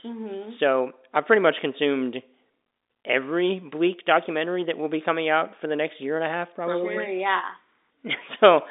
Mm-hmm. So I've pretty much consumed every Bleak documentary that will be coming out for the next year and a half, probably. Sure, yeah. so